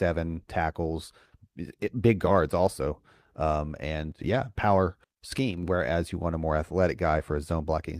seven tackles, it, big guards also. Um, and yeah, power scheme, whereas you want a more athletic guy for a zone blocking